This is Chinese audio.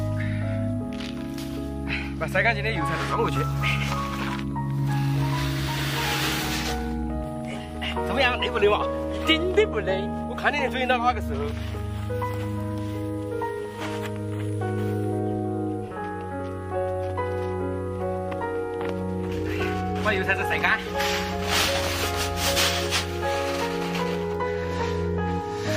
把晒干净的油菜都装过去。怎么样，累不累嘛？一点都不累，我看你能追到哪个时候。把油菜籽晒干。